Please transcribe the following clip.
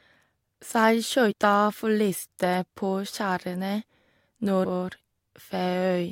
Seilskøyta forliste på skjærene nord for Feøy.